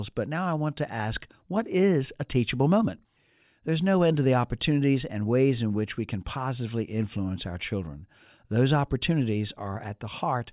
but now I want to ask what is a teachable moment? There's no end to the opportunities and ways in which we can positively influence our children. Those opportunities are at the heart